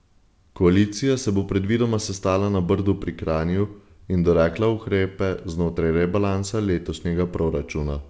Koalicija se bo predvidoma sestala na Brdu pri Kranju in dorekla ukrepe znotraj rebalansa letošnjega proračuna.